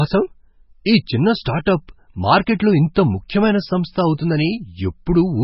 సాహసం! ఈ చిన్న స్టార్టప్ మార్కెట్లో ఇంత ముఖ్యమైన సంస్థ అవుతుందని ఎప్పుడూ